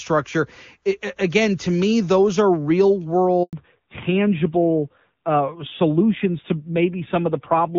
infrastructure. It, again, to me, those are real world, tangible uh, solutions to maybe some of the problems